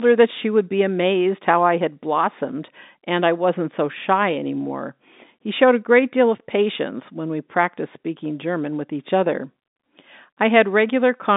her that she would be amazed how I had blossomed and I wasn't so shy anymore. He showed a great deal of patience when we practiced speaking German with each other. I had regular